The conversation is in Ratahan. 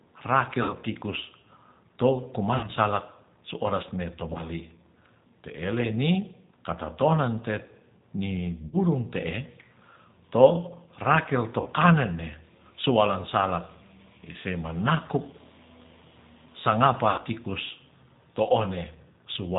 rakel tikus to kuman salak su oras ne to mali te'eleni kata toanan te ni burung te'e to rakel to kanenne sualang salak ise manaku sangapa tikus to one sualang